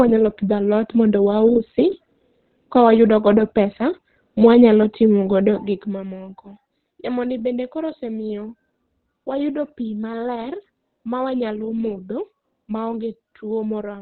wanyalo pidho alot mondo wausi kawayudo godo pesa ma wanyalo timo godo gik mamoko. Yamo ni bende koro osemiyo wayudo pii maler ma wanyalo modho maonge tuo moro